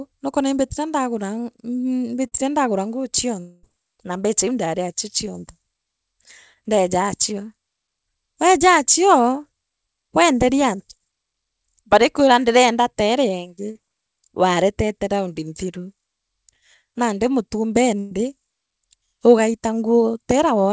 nuukwana imbitire ndagura mm mbitire ndagura nguu chionthe naa mbecha iu ndariachio chionthe ndeejachio weejachio, weenderiantu barikwira ndirenda teeriengi waareteteta raundi nthiru nandi mutumbere rii ugarta nguu teena